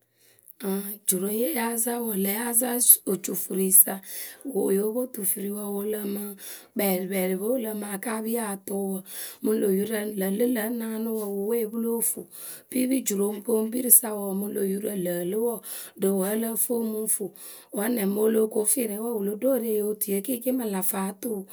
juroye yáa za wǝǝ, ŋlǝ yáa za ocufuruisa wǝ wǝ́ yóo pwo tufuriwǝ wǝ wǝ lǝǝmɨ kpɛɛrɩkpɛɛrɩwe wǝ lǝmɨ akaapiyǝ atʊʊ wǝ. Mǝŋ lö yurǝ lǝ lɨ lǝ̈ wǝ́naanɨ wǝǝ wǝwe wǝ́ pǝ lóo fu. Pipijuroŋpoŋpirǝ sa wǝǝ, mǝŋ lö yurǝ lǝǝ lɨ wǝǝ, ŋrɨ wǝ́ ǝ lǝ́ǝ fɨ mɨ ŋ fu wǝ́ nɛ mǝŋ o loh ko firɛ wǝǝ, o lo ɖo e re ŋyǝ ortuiye kɩɩkɩɩ mǝŋ lä faatu